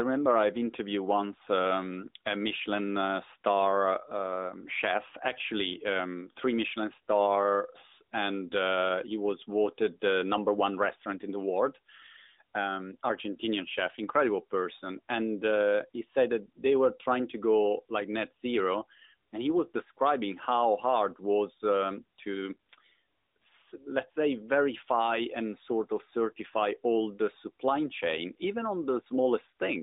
remember I've interviewed once um, a Michelin uh, star um, chef, actually, um, three Michelin stars, and uh, he was voted the number one restaurant in the world. Um, Argentinian chef, incredible person. And uh, he said that they were trying to go like net zero. And he was describing how hard was um, to let's say verify and sort of certify all the supply chain even on the smallest thing